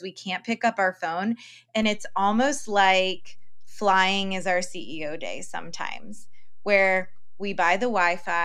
we can't pick up our phone. And it's almost like flying is our CEO day sometimes, where we buy the Wi